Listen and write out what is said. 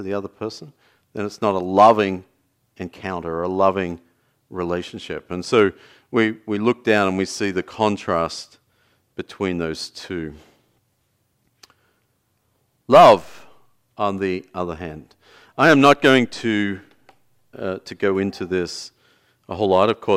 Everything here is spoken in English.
the other person, then it's not a loving encounter or a loving relationship. And so we, we look down and we see the contrast between those two. Love, on the other hand, I am not going to uh, to go into this a whole lot. Of course,